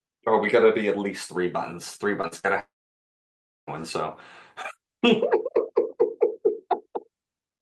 oh, we gotta be at least three buttons. Three buttons. Gotta showing. So, mm,